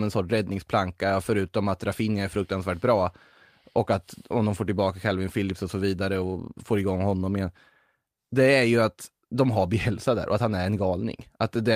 en sorts räddningsplanka, förutom att Rafinha är fruktansvärt bra och att om de får tillbaka Calvin Phillips och så vidare och får igång honom igen, det är ju att de har Bielsa där och att han är en galning. Att, det